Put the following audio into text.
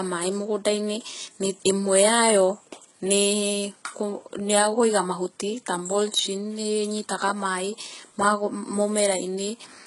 maĩ mũgũndainĩ ĩmwe yayo nĩ nĩakũiga mahuti ta mulching nĩnyitaga maĩ mũmerainĩ,